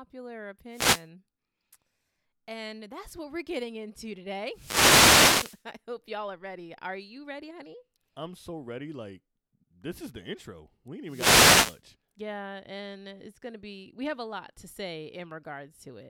unpopular opinion. And that's what we're getting into today. I hope y'all are ready. Are you ready, honey? I'm so ready. Like, this is the intro. We ain't even yeah. got to say much. Yeah. And it's going to be, we have a lot to say in regards to it.